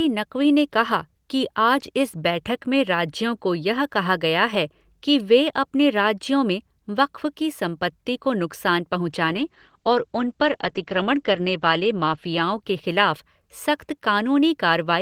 नक़वी ने कहा कि आज इस बैठक में राज्यों को यह कहा गया है कि वे अपने राज्यों में वक़्फ़ की संपत्ति को नुकसान पहुँचाने और उन पर अतिक्रमण करने वाले माफ़ियाओं के खिलाफ़ सख़्त कानूनी कार्रवाई